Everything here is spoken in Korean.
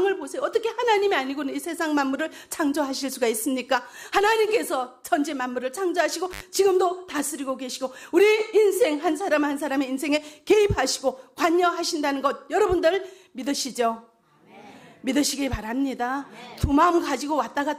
보세요. 어떻게 하나님이 아니고는 이 세상 만물을 창조하실 수가 있습니까? 하나님께서 천지 만물을 창조하시고 지금도 다스리고 계시고 우리 인생 한 사람 한 사람의 인생에 개입하시고 관여하신다는 것 여러분들 믿으시죠? 믿으시길 바랍니다. 두 마음 가지고 왔다 갔다